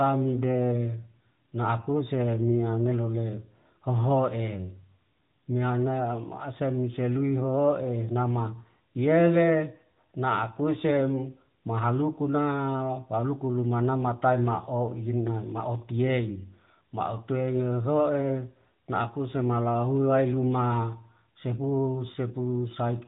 itotamide na akuse mianelole hoho'e, miane maase maseluai hoho'e nama iyele na kuse mahaluku na waluku nu lumanamatai ma ohine maotiyeiy, maotuey yoho'e naakuse malahuwai luma sepu sepu sai